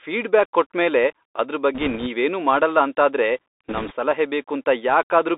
feedback ಕೊಟ್ಮೇಲೆ ಅದ್ರ್ ಬಗ್ಗೆ ನೀವೇನೂ ಮಾಡಲ್ಲ ಅಂತಾದ್ರೆ ನಮ್ ಸಲಹೆ ಬೇಕೂಂತ ಯಾಕಾದ್ರೂ